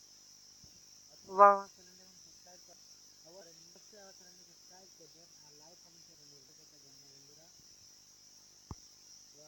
অথবা